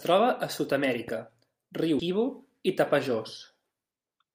troba a Sud-amèrica: rius Essequibo i Tapajós.